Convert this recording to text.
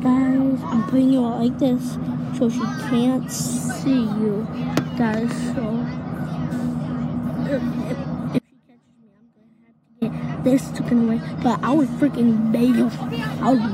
guys. I'm putting you all like this so she can't see you, guys. So if, get this taken away. But I would freaking bail. I would